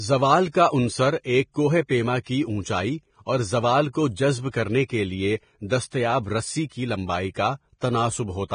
زوال کا عنصر ایک کوہ پیما کی اونچائی اور زوال کو جذب کرنے کے لیے دستیاب رسی کی لمبائی کا تناسب ہوتا